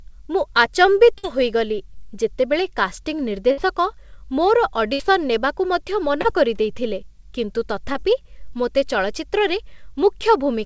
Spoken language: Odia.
ମୁଁ ଆଚମ୍ବିତ ହୋଇଗଲି, ଯେତେବେଳେ କାଷ୍ଟିଂ ନିର୍ଦ୍ଦେଶକ ମୋର ଅଡିସନ୍ ନେବାକୁ ମଧ୍ୟ ମନା କରିଦେଇଥିଲେ କିନ୍ତୁ ତଥାପି ମୋତେ ଚଳଚ୍ଚିତ୍ରରେ ମୁଖ୍ୟ